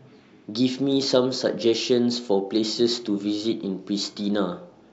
Give Me Some suggestions For Places to visit in Pristina